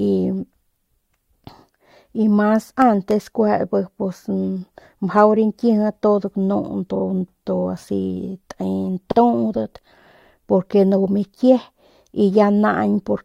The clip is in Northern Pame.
y y mas antes kueje kueje mjau riñkiji todo ganu ndu asi te ntudat porque nu mikie y ya naañ